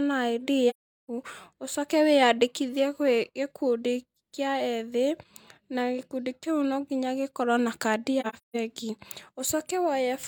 na ID Ũcoke wĩyandĩkithie kwĩ gĩkundi kĩa ethĩ. Na gíkundi kĩu nonginya gĩkorwo na kadi ya bengi. Ũcoke woye